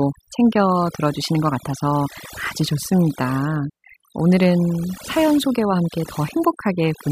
챙겨 들어주시는 것 같아서 아주 좋습니다. 오늘은 사연 소개와 함께 더 행복하게